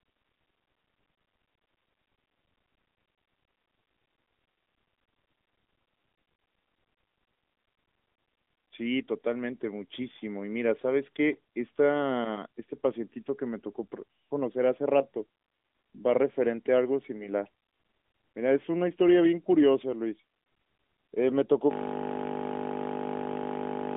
Sí, totalmente, muchísimo. Y mira, ¿sabes qué? Esta, este pacientito que me tocó pro- conocer hace rato va referente a algo similar. Mira, es una historia bien curiosa, Luis. Eh, me tocó